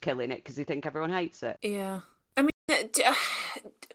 killing it because they think everyone hates it. Yeah. I mean, d-